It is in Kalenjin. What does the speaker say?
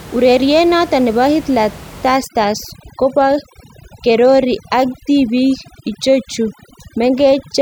Ureriet noton bo Hitler Tasters koboh kerori ak tibiik ichocuhu mengeech che